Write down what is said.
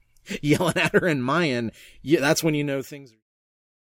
yelling at her in Mayan, yeah, that's when you know things are serious.